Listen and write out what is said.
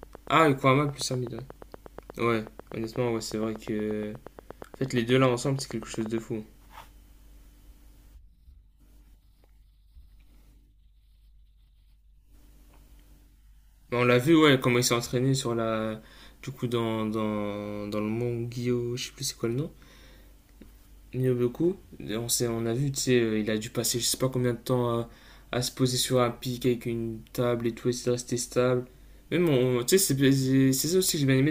Ah, le Kurama plus ermite, ouais. Ouais, honnêtement, ouais, c'est vrai que. En fait, les deux là ensemble, c'est quelque chose de fou. Mais on l'a vu, ouais, comment il s'est entraîné sur la. Du coup, dans, dans, dans le Mont Guillaume, je sais plus c'est quoi le nom. Nyoboku, on sait, on a vu, tu sais, euh, il a dû passer je sais pas combien de temps à, à se poser sur un pic avec une table et tout, et de resté stable. Même, on- tu sais, c'est c'est- c'est ça aussi que j'ai bien aimé